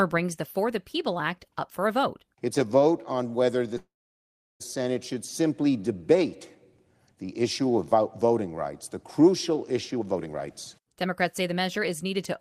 brings the For the People Act up for a vote. It's a vote on whether the Senate should simply debate the issue of voting rights, the crucial issue of voting rights. Democrats say the measure is needed to